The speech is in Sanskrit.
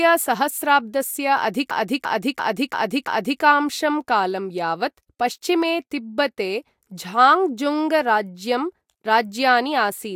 सहस्राब्दस्य अधिकांशं कालं यावत् पश्चिमे तिब्बते झाङ्गझुङ्गराज्यम् राज्यानि आसीत्,